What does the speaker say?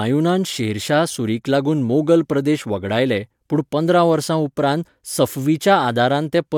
हुमायूनान शेरशाह सूरीक लागून मोगल प्रदेश वगडायले, पूण पंदरा वर्सां उपरांत सफवीच्या आदारान ते